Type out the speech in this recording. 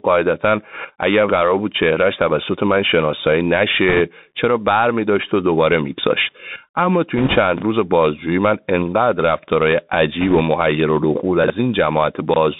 قاعدتا اگر قرار بود چهرش توسط من شناسایی نشه چرا بر می و دوباره میگذاشت اما تو این چند روز بازجویی من انقدر رفتارهای عجیب و محیر و رقول از این جماعت بازجو